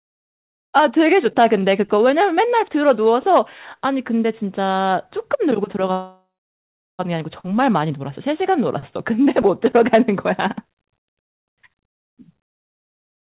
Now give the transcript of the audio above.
아, 되게 좋다, 근데 그거. 왜냐면 맨날 들어 누워서, 아니, 근데 진짜 조금 놀고 들어가는 게 아니고 정말 많이 놀았어. 3시간 놀았어. 근데 못 들어가는 거야.